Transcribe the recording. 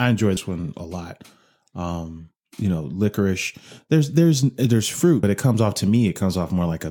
I enjoy this one a lot. Um, you know, licorice. There's there's there's fruit, but it comes off to me. It comes off more like a